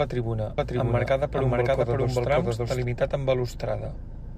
la tribuna, emmarcada per un balcó de dos trams delimitat amb balustrada.